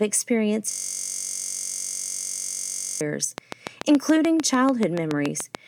experiences years, including childhood memories,